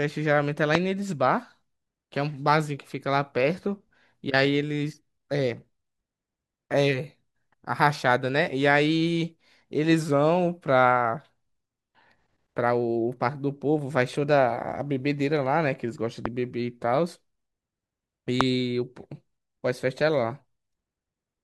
geralmente é lá em Nedes Bar, que é um barzinho que fica lá perto. E aí eles. É, é. A rachada, né? E aí eles vão pra, pra o Parque do Povo, vai show da a bebedeira lá, né? Que eles gostam de beber e tal. E o p- pós-festa é lá.